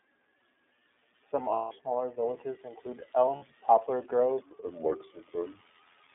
Some smaller villages include Elm, Poplar Grove and Lexington.